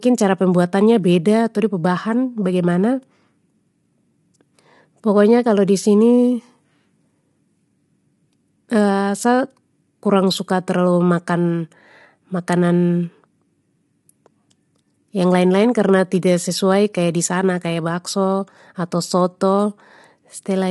cara pembuatannya beda ato de pu bahan bagemana. Pokoknya kalo disini sa kurang suka terlalu makan makanan, yang lain lain karna tida sesuai kaya disana kaya bakso ato soto, stelah